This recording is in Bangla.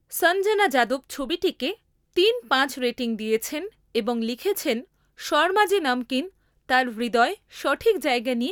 সঞ্জনা যাদব ছবিটিকে তিন পাঁচ রেটিং দিয়েছেন এবং লিখেছেন শর্মাজি নমকিন তার হৃদয়ে সঠিক জায়গা নিয়ে